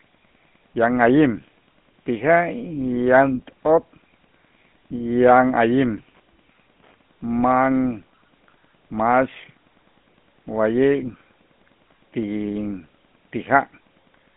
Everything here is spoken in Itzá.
yan ayim, ti ja' yan t'ot, yan ayim ma'an max wa'ye' ti ti ja'.